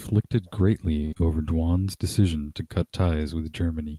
conflicted greatly over Duan's decision to cut ties with Germany.